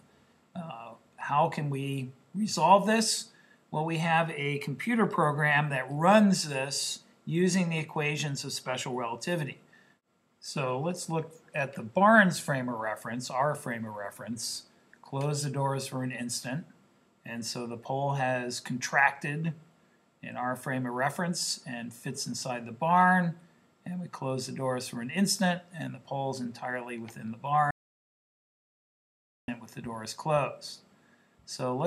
Uh, how can we resolve this? Well, we have a computer program that runs this using the equations of special relativity. So let's look at the barn's frame of reference, our frame of reference. Close the doors for an instant. And so the pole has contracted in our frame of reference and fits inside the barn. And we close the doors for an instant, and the pole is entirely within the barn instant with the doors closed. So